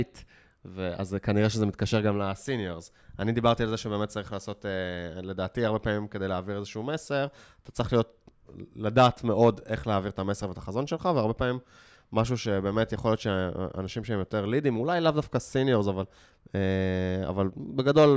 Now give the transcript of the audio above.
אז כנראה שזה מתקשר גם לסיניורס. אני דיברתי על זה שבאמת צריך לעשות, לדעתי, הרבה פעמים כדי להעביר איזשהו מסר, אתה צריך להיות, לדעת מאוד איך להעביר את המסר ואת החזון שלך, והרבה פעמים... משהו שבאמת יכול להיות שאנשים שהם יותר לידים, אולי לאו דווקא סיניורס, אבל, אה, אבל בגדול,